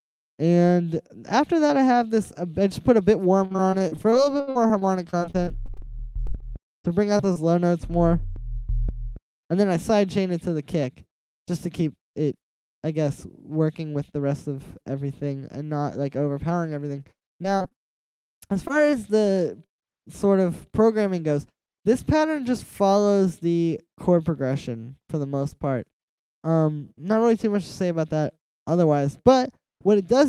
And after that, I have this, uh, I just put a bit warmer on it for a little bit more harmonic content to bring out those low notes more. And then I sidechain it to the kick just to keep it, I guess, working with the rest of everything and not like overpowering everything. Now, as far as the sort of programming goes, this pattern just follows the chord progression for the most part. Um, not really too much to say about that otherwise, but what it does